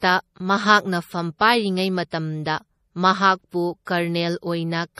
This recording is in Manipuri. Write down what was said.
ꯃꯍꯥꯛꯅ ꯐꯝ ꯄꯥꯏꯔꯤꯉꯩ ꯃꯇꯝꯗ ꯃꯍꯥꯛꯄꯨ ꯀꯔꯅꯦꯜ ꯑꯣꯏꯅ